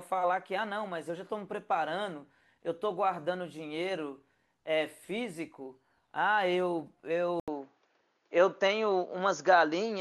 falar que, ah, não, mas eu já estou me preparando, eu estou guardando dinheiro é, físico, ah, eu, eu, eu tenho umas galinhas